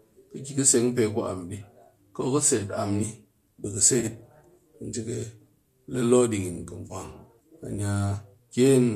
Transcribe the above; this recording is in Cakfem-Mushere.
kɨ ka seng pe ku am ɗi wa ka set am ki le loo ni dikin ki vwang am ana ken